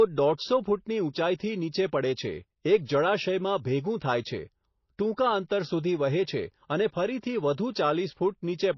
ધોધ દોઢસો ફૂટની ઊંચાઈથી નીચે પડે છે, એક જળાશયમાં ભેગું થાય છે, ટૂંકા અંતર સુધી વહે છે અને ફરીથી વધુ ચાલીસ ફૂટ નીચે